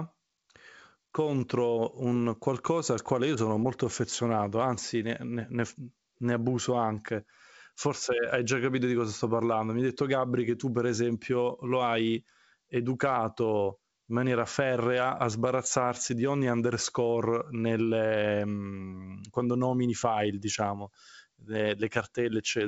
contro un qualcosa al quale io sono molto affezionato, anzi ne, ne, ne, ne abuso anche. Forse hai già capito di cosa sto parlando. Mi hai detto Gabri che tu per esempio lo hai educato in maniera ferrea a sbarazzarsi di ogni underscore nelle, mh, mm, quando nomini file, diciamo, le, le cartelle, eccetera.